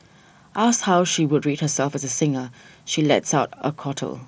asked how she would rate herself as a singer she lets out a chortle